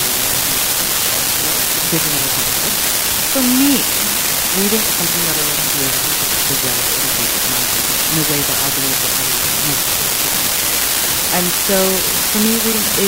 very interesting show. So let's dig a little deeper. For me, reading is something that I like doing because of the way it engages my mind in a way that I believe that other media can't. And so for me, reading